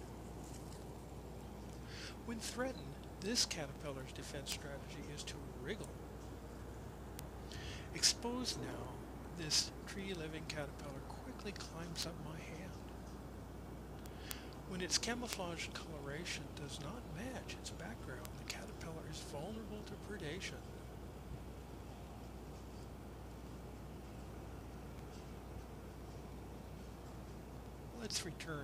When threatened, this caterpillar's defense strategy is to wriggle. Exposed now, this tree-living caterpillar quickly climbs up my hand. When its camouflage coloration does not match its background, the caterpillar is vulnerable to predation. Let's return